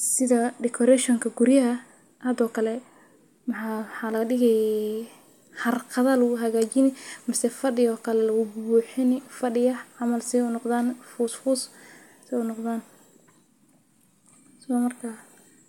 sidha decoration guriyaxa, xado kale maxa lagadigii, xargada laguxagajini mise fadii oo kale lagubuxini, fadiiya camal sidhay nogdan, fusfus si unogdan, so marka